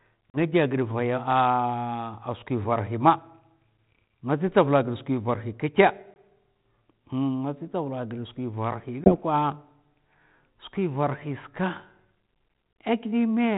nga dè ghid vaya skwi varma hi ma nga tsi tsavul a ghid skwi varhi kètɓ nga tsi tsavul a ghid skwi varhi dakwa, skwi varhi ska a ghidèmè